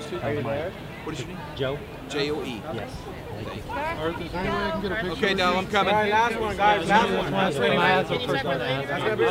this? Are you there? What is your name? Joe. J O E. Yes. Earth, is there any way I can get a picture? Okay, no, I'm coming. All right, last one, guys. Last one. Last one. That's the first one to ask. That's going to be